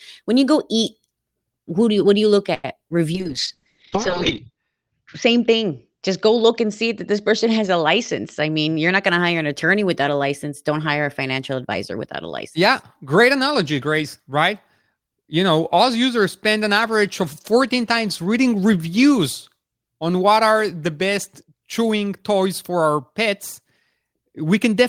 when you go eat. Who do you what do you look at? Reviews. Totally. So, same thing. Just go look and see that this person has a license. I mean, you're not going to hire an attorney without a license. Don't hire a financial advisor without a license. Yeah, great analogy, Grace, right? you know, Oz users spend an average of 14 times reading reviews on what are the best chewing toys for our pets. We can